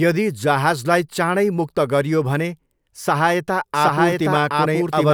यदि जहाजलाई चाँडै मुक्त गरियो भने, सहायता आपूर्तिमा कुनै